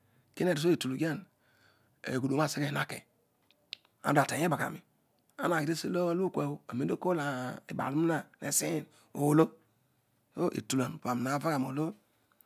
kena erusuo etulughiah aghudu nobho saseghehi naki ana oruedio atay iibaghanii, ana aghi tesido alukua oh anem olo tokoor ibaar onuna hesiny oolo po etulah ani havagha nolo